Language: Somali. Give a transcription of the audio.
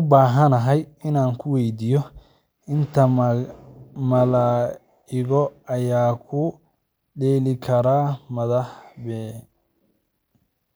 baahanahay inaan ku weydiiyo inta malaa'igood ayaa ku dheeli kara madaxa biin